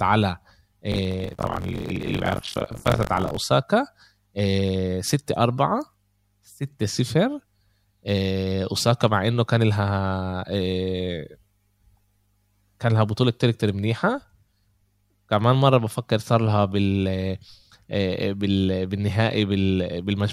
على طبعا اللي بيعرفش فازت على اوساكا 6 4 6 0 آه، اوساكا مع انه كان لها آه، كان لها بطوله كتير كتير منيحه كمان مره بفكر صار لها بال آه، بال بالنهائي بال بالمجموعه